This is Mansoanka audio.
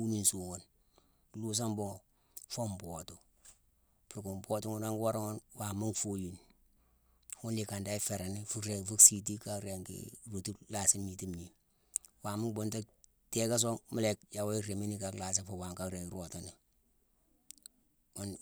nsuughune: nlhuusone bhuugowu. Foo mbootu. Purké mbootu, ghune a gworé ghune waama nfooyine, ghuna ikandane ifééréni, fuu ringi fuu siiti ka ringi rootu-lhaasi ngniti ngnii. Waame mbhuuta thééka song, mu la yick yawo yé réémini kaa lhaasi fuu waame ka ringi rootuni. Ghune,